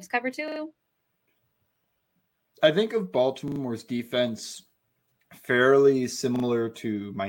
cover two? I think of Baltimore's defense fairly similar to